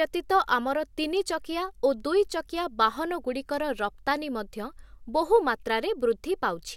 ବ୍ୟତୀତ ଆମର ତିନିଚକିଆ ଓ ଦୁଇଚକିଆ ବାହାନଗୁଡ଼ିକର ରପ୍ତାନୀ ମଧ୍ୟ ବହୁ ମାତ୍ରାରେ ବୃଦ୍ଧି ପାଉଛି